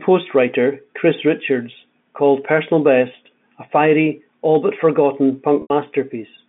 Post" writer Chris Richards called "Personal Best" "a fiery, all-but-forgotten punk masterpiece".